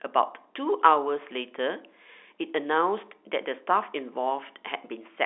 about two hours later it announced that the staff involved had been